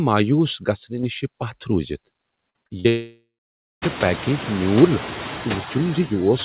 مایوٗس گژھُنہ نشہ پتھ رُوزتھ ییلہِ پیٹھٕہٕ پیکج مِیوُل تہٕ وُچُھم ز یہ اوس